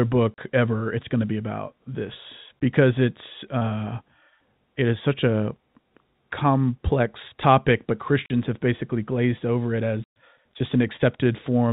book ever, it's going to be about this because it's uh, it is such a complex topic, but Christians have basically glazed over it as just an accepted form